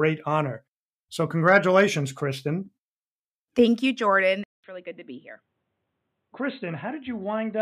honor. So, congratulations, Kristen. Thank you, Jordan. It's really good to be here. Kristen, how did you wind